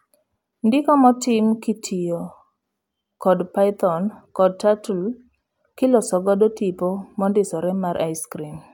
Ndiko motim kitiyo kod Python kod Turtle kiloso godo tipo mondisore mar ice cream.